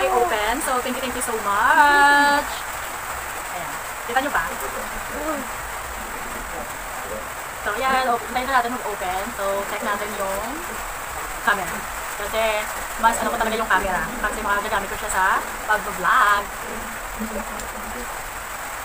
i-open. So, thank you, thank you so much. try na natin mag-open. So, check natin yung camera. Kasi, mas ano ko talaga yung camera. Kasi makagagamit ko siya sa pag-vlog.